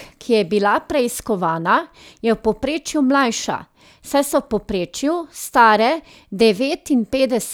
ki je bila preiskovana, je v povprečju mlajša, saj so v povprečju stare devetinpetdeset